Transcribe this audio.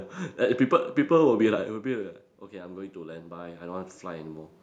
like if people people will be like will be like okay I'm going to land bye I don't want to fly anymore